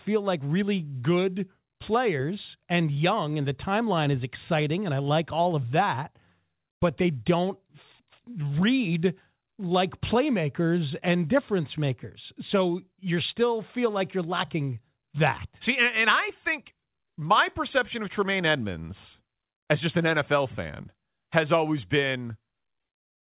feel like really good players and young, and the timeline is exciting, and I like all of that, but they don't f- read like playmakers and difference makers. So you still feel like you're lacking that. See, and, and I think my perception of Tremaine Edmunds as just an NFL fan has always been